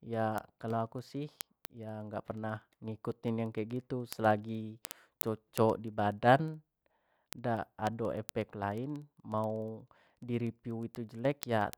ya kalau aku sih dak pernha ngikutin yang kek gitu selagi cocok di badang dak do efek lain, mau di review itu jelek ya